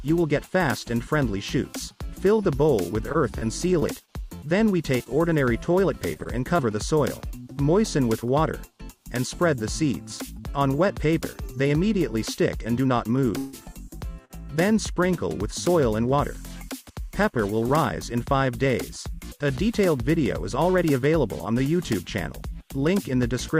you will get fast and friendly shoots. Fill the bowl with earth and seal it. Then we take ordinary toilet paper and cover the soil. Moisten with water. And spread the seeds. On wet paper, they immediately stick and do not move. Then sprinkle with soil and water. Pepper will rise in 5 days. A detailed video is already available on the YouTube channel. Link in the description.